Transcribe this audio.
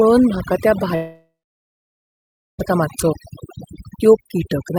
पळोवन म्हाका त्या मारता मातसो. त्यो किटकनाशक